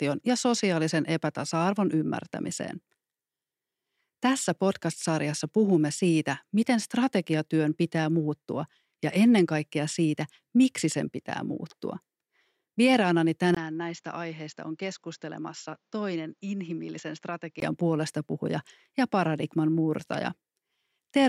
ja sosiaalisen epätasa-arvon ymmärtämiseen. Tässä podcast-sarjassa puhumme siitä, miten strategiatyön pitää muuttua ja ennen kaikkea siitä, miksi sen pitää muuttua – Vieraanani tänään näistä aiheista on keskustelemassa toinen inhimillisen strategian puolesta puhuja ja paradigman muurtaja.